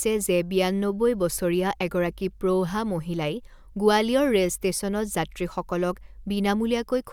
যে বিয়ান্নব্বৈ বছৰীয়া এগৰাকী প্ৰৌঢ়া মহিলাই গোৱালিয়ৰ ৰে'ল ষ্টেচনত যাত্ৰীসকলক বিনামূলীয়াকৈ